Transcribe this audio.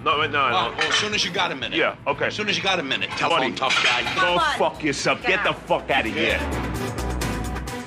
not right now, I know. Oh, well, as soon as you got a minute. Yeah, okay. As soon as you got a minute, telephone buddy. tough guy. Go fuck yourself. Get the fuck out of here.